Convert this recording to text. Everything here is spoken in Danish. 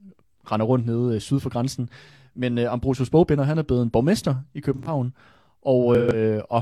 render rundt nede øh, syd for grænsen. Men øh, Ambrosius Bogbinder, han er blevet en borgmester i København, og, øh, og